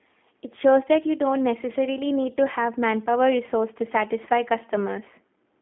it shows that you don't necessarily need to have manpower resource to satisfy customers